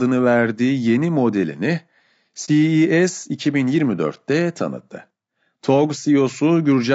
adını verdiği yeni modelini CES 2024'te tanıttı. TOG CEO'su Gürcan